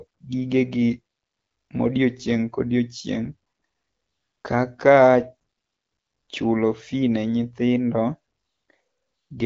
gige gi ma odiechieng ka odhiechieng kaka chulo fee ne nyithindo,